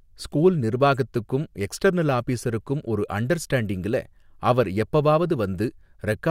school நிர்வாகத்துக்கும் external ஆபிஸருக்கும் ஒரு அண்டர்ஸ்டேண்டிங்குல அவர் எப்பவாவது வந்து